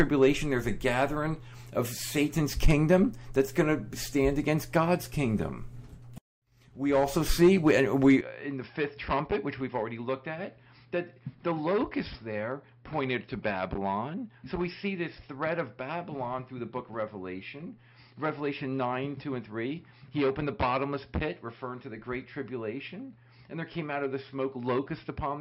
Tribulation. There's a gathering of Satan's kingdom that's going to stand against God's kingdom. We also see we, we in the fifth trumpet, which we've already looked at, that the locusts there pointed to Babylon. So we see this thread of Babylon through the book Revelation. Revelation 9, 2, and 3. He opened the bottomless pit, referring to the great tribulation, and there came out of the smoke locusts upon